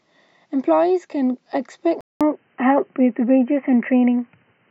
employees can expect more help with wages and training